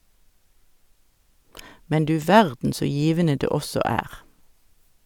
Men du verden så givende det også er.